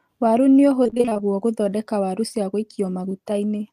Waru nĩ ũhũthĩragwo gũthondeka waru cia gũikio maguta-inĩ.